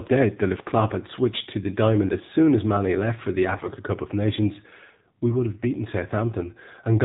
doubt that if Klopp had switched to the diamond as soon as Mane left for the Africa Cup of Nations, we would have beaten Southampton and